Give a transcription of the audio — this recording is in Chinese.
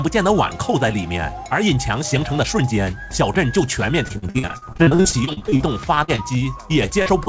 不见的碗扣在里面。而隐墙形成的瞬间，小镇就全面停电，只能启用被动发电机，也接收不